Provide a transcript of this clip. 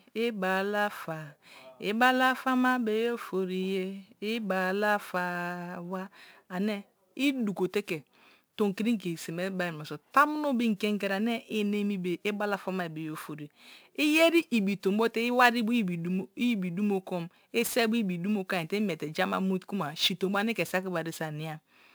ibalafa ibalafama beyi beyi oforiye iba ibalafa wa ane i dugo te ke tonkiri ingi se me bai munoso tamuno gbeingeri ane ina emi beye ibalafa maibeye ofori i yeri ibi tonbo te iwari bu ibi dumo ibi dumo kom ise ba ibi dumo kon imiite ja ama mu ku ma si tombo ane ike saki bare so ania